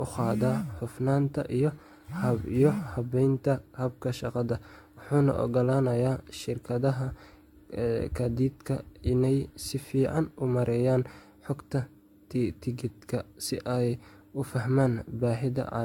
qaadaa hufnaanta iyo habeynta habka shaqada, wuxuuna u oggolaanayaa shirkadaha gaadiidka inay si fiican u maareeyaan xogta tigidhada, si ay u fahmaan baahida